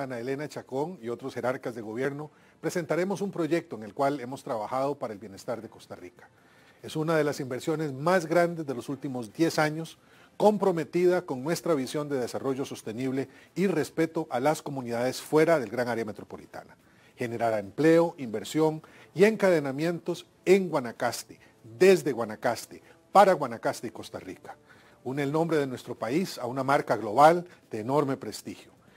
Ana Elena Chacón y otros jerarcas de gobierno, presentaremos un proyecto en el cual hemos trabajado para el bienestar de Costa Rica. Es una de las inversiones más grandes de los últimos 10 años, comprometida con nuestra visión de desarrollo sostenible y respeto a las comunidades fuera del gran área metropolitana. Generará empleo, inversión y encadenamientos en Guanacaste, desde Guanacaste, para Guanacaste y Costa Rica une el nombre de nuestro país a una marca global de enorme prestigio.